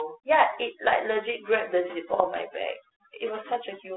ya it like legit grab the zipper on my bag it was such a human